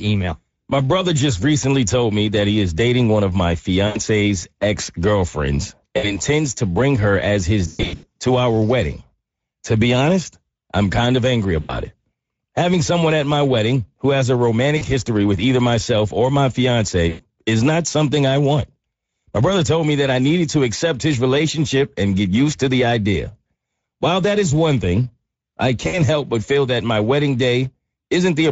email. My brother just recently told me that he is dating one of my fiance's ex girlfriends intends to bring her as his date to our wedding. To be honest, I'm kind of angry about it. Having someone at my wedding who has a romantic history with either myself or my fiance is not something I want. My brother told me that I needed to accept his relationship and get used to the idea. While that is one thing, I can't help but feel that my wedding day isn't the